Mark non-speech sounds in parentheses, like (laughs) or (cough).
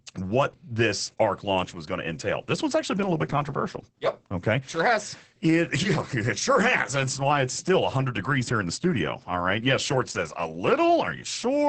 what this arc launch was going to entail. This one's actually been a little bit controversial. Yep. Okay. Sure has. It, (laughs) it sure has. That's why it's still 100 degrees here in the studio. All right. Yeah, Short says, a little? Are you sure?